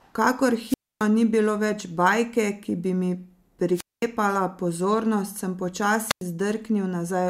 Kakor ni bilo več bajke, ki bi mi priklepala pozornost, sem počasi zdrknil nazaj